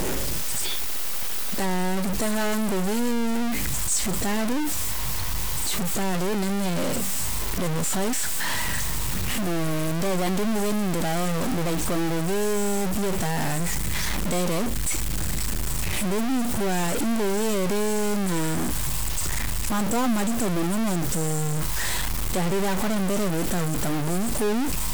Ndaaritaga ngugi cibitari, cibitari inene level five ee ndeya ndi mugeni ndiraewa ndiraikwa ngugi theatre direct ndiguikua ii ngugi eri na mantu jamaritu mono niunto riari riakwa ria mbere guita kurita ngugi kou